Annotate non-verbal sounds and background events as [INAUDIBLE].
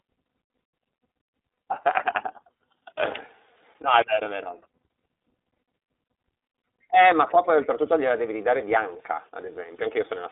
[LAUGHS] No, è vero, è vero. Eh, ma qua poi oltretutto gliela devi ridare bianca, ad esempio. Anche io sono in